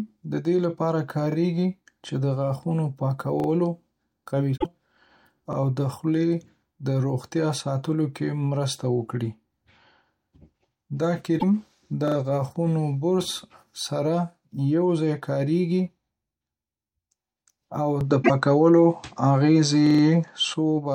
د دې لپاره کارېږي چې د غاښونو پاکولو، قوي او د خولې د روغتیا ساتلو کې مرسته وکړي. دا کریم د غاښونو برُس سره یوځای کارېږي او د پاکولو اغېز یې څو